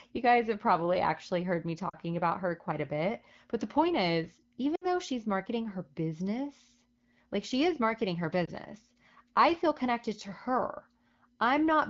you guys have probably actually heard me talking about her quite a bit. But the point is, even though she's marketing her business, like she is marketing her business, I feel connected to her. I'm not